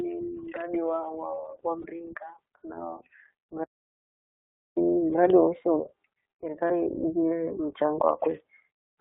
ni mradi wa mringa kana ni mradi mradi wowoshe usha therikari iure mchango wakwe.